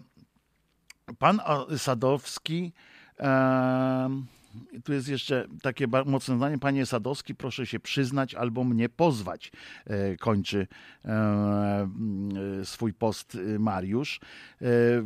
Pan Sadowski tu jest jeszcze takie mocne zdanie. Panie Sadowski, proszę się przyznać albo mnie pozwać. E, kończy e, e, swój post Mariusz,